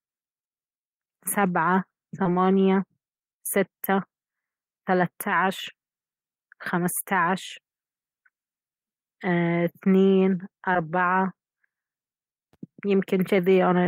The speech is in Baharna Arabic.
سبعة ثمانية ستة ثلاثة عشر خمسة عشر اثنين اربعة يمكن جذي انا